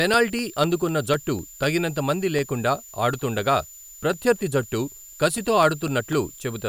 Penalty అందుకున్న జట్టు తగినంత మంది లేకుండా ఆడుతుండగా, ప్రత్యర్థి జట్టు కసితో ఆడుతున్నట్లు చెబుతారు.